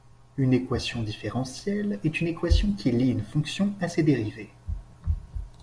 Une équation différentielle est une équation qui lie une fonction à ses dérivées.